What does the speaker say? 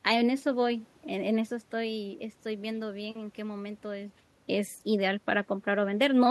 ah, en eso voy, en, en eso estoy, estoy viendo bien en qué momento es, es ideal para comprar o vender. No